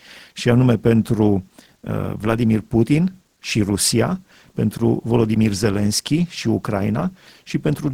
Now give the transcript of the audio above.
și anume pentru uh, Vladimir Putin și Rusia, pentru Volodymyr Zelensky și Ucraina și pentru